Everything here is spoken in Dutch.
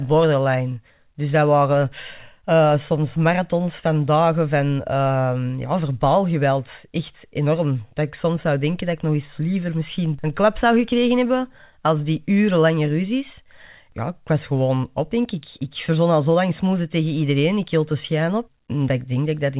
borderline. Dus dat waren eh, soms marathons van dagen van ehm, ja, verbaal geweld. Echt enorm. Dat ik soms zou denken dat ik nog eens liever misschien een klap zou gekregen hebben als die urenlange ruzies. Ja, ik was gewoon op, denk ik. Ik verzon al zo lang smoezen tegen iedereen. Ik hield de schijn op. Dat ik denk dat ik dat in